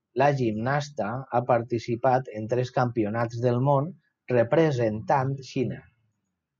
La gimnasta ha participat en tres campionats del Món representant Xina.